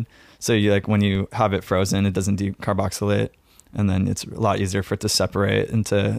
So you like when you have it frozen, it doesn't decarboxylate. And then it's a lot easier for it to separate into